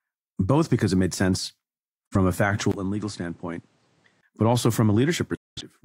both because it made sense from a factual and legal standpoint, but also from a leadership perspective,